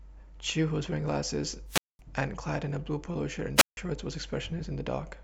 Chew who was wearing glasses and clad in a blue polo shirt and shorts was expressionless in the dock